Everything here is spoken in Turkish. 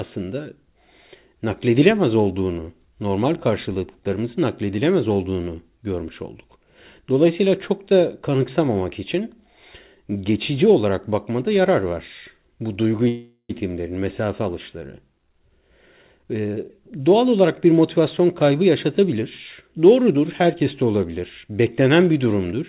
aslında nakledilemez olduğunu, normal karşıladıklarımızın nakledilemez olduğunu görmüş olduk. Dolayısıyla çok da kanıksamamak için geçici olarak bakmada yarar var. Bu duygu itimlerin mesafe alışları. Ee, doğal olarak bir motivasyon kaybı yaşatabilir. Doğrudur, herkeste olabilir. Beklenen bir durumdur.